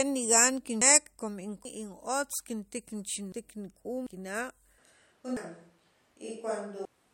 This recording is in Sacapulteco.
nigan kinchuknek com inkow in otz kintiik nichinooj, kintiik nik'uum, nikinaq' juntir nigan y cuando